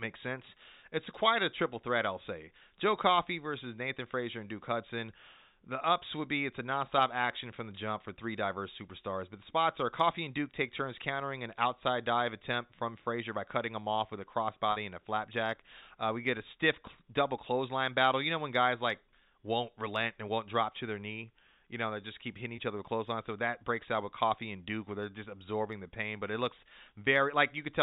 Makes sense. It's quite a triple threat, I'll say. Joe Coffey versus Nathan Frazer and Duke Hudson. The ups would be it's a nonstop action from the jump for three diverse superstars, but the spots are Coffey and Duke take turns countering an outside dive attempt from Frazer by cutting him off with a crossbody and a flapjack. Uh, we get a stiff double clothesline battle. You know when guys like won't relent and won't drop to their knee you know, they just keep hitting each other with clotheslines. So that breaks out with Coffey and Duke, where they're just absorbing the pain. But it looks very like you could tell